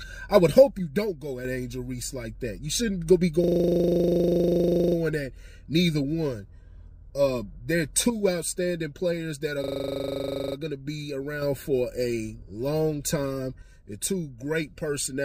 I would hope you don't go at Angel Reese like that. You shouldn't go be going at neither one uh, there are two outstanding players that are going to be around for a long time. They're two great personalities.